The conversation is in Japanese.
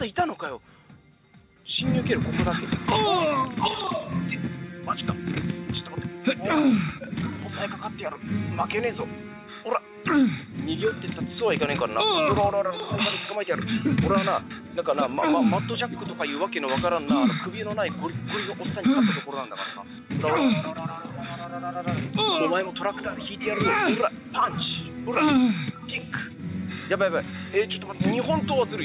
たいたのかよ。侵入経路ここだけ。ああマジか。ちょっと待って。おさえかかってやる。負けねえぞ。ほら。逃げようって言ったってそうはいかねえからな。ほらほらほら、まで捕まえてやる。俺はな、なんかな、ま、ま、マッドジャックとかいうわけのわからんな、あの首のないゴリゴリのおっさんに勝ったところなんだからな。ほらほらお前もトラクターで引いてやるよ。ほら、パンチ。ほら、キック。やばいやばい。えー、ちょっと待って、日本刀はずる